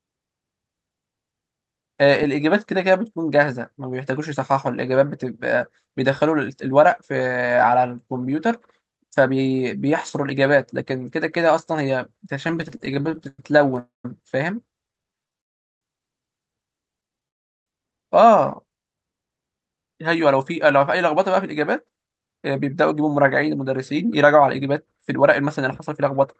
آه، الإجابات كده كده بتكون جاهزة ما بيحتاجوش يصححوا الإجابات بتبقى بيدخلوا ال- الورق في على الكمبيوتر فبيحصروا الإجابات لكن كده كده أصلا هي عشان بت- الإجابات بتتلون فاهم؟ آه أيوه لو في لو في أي لخبطة بقى في الإجابات آه، بيبدأوا يجيبوا مراجعين المدرسين يراجعوا على الإجابات في الورق مثلا اللي حصل فيه لخبطة